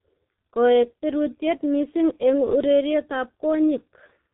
Koek birutiet missing eng urerietab kwonyik